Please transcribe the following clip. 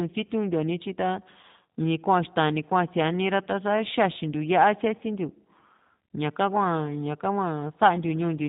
sitiuntiu´a nityi ta ni kua ixta ni kua sía´ni ra ta´sa xaxintiu yá´a siasintiu ñaka hua santiu ñuu